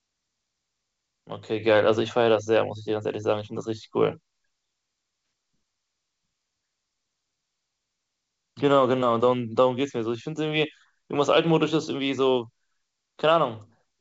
Okay, geil. Also ich feiere das sehr, muss ich dir ganz ehrlich sagen. Ich finde das richtig cool. Genau, genau. Darum, darum geht es mir so. Ich finde irgendwie, irgendwas Altmodisches irgendwie so keine Ahnung.